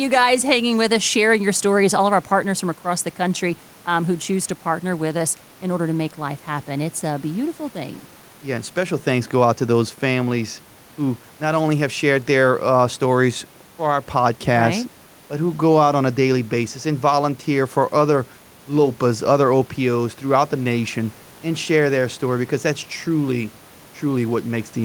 you guys hanging with us, sharing your stories, all of our partners from across the country um, who choose to partner with us in order to make life happen. It's a beautiful thing. Yeah, and special thanks go out to those families who not only have shared their uh, stories for our podcast, right? but who go out on a daily basis and volunteer for other LOPAs, other OPOs throughout the nation and share their story because that's truly, truly what makes the